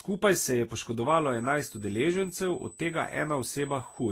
Skupaj se je poškodovalo enajst udeležencev, od tega ena oseba huje.